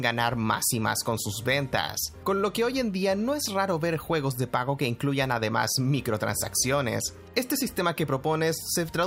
ganar más y más con sus ventas, con lo que hoy en día no es raro ver juegos de pago que incluyan además microtransacciones. Este sistema que propones se